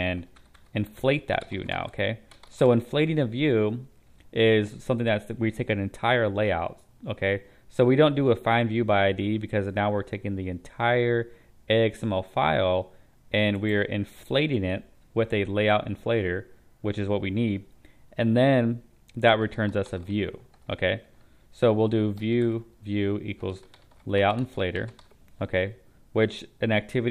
and inflate that view now. Okay. So inflating a view is something that's we take an entire layout, okay? So we don't do a find view by ID because now we're taking the entire XML file and we're inflating it with a layout inflator, which is what we need. And then that returns us a view, okay? So we'll do view view equals layout inflator, okay? Which an activity